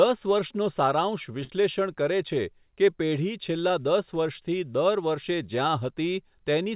દસ વર્ષનો સારાંશ વિશ્લેષણ કરે છે કે પેઢી છેલ્લાં દસ વર્ષથી દર વર્ષે જ્યાં હતી તેની